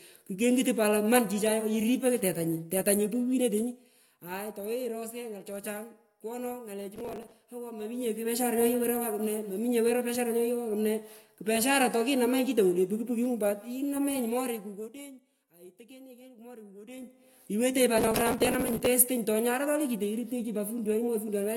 kukengutu pat lo man chichay kiripoi tetanyi tetanyi kupiki pukinetenyu aai toiwenyi iroye ye ngai chochang pkono ngalechu moghoi lo awo mominye piashara nyonyighoi wero kakumne ku pieshara tokinamanyi kitongu le puki pukingu pat inamenyi moriku kodeny aitukenyi kel kelyeku kodeny iwetenyi pat nyokaram tenamanyi testonyi; tonyara tole kite iruptechu pat fundiyon ilenji wena